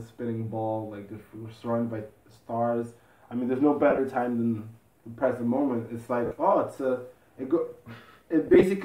this spinning ball, like we're surrounded by stars I mean, there's no better time than the present moment. It's like, oh, it's a, it go, it basically